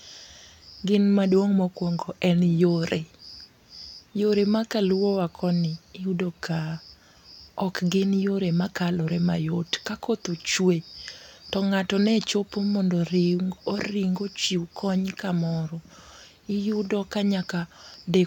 gin maduong' mokuongo en yore. Yore makaluowa koni iyudo ka ok gin yore makalore mayot. Ka koth ochwe to ng'ato ne ringo mondo chiw kony kamoro, iyudo ka nyaka deko